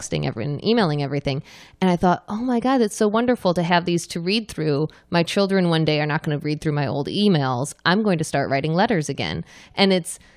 texting everyone, emailing everything and i thought oh my god it's so wonderful to have these to read through my children one day are not going to read through my old emails i'm going to start writing letters again and it's